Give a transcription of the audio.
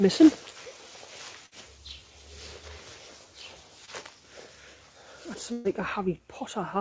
missing. That's something like a Harry Potter hat,